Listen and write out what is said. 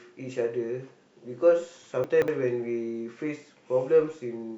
each other because sometime when we face problems in